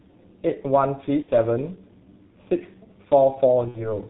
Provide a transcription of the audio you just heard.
eight one three seven six four four zero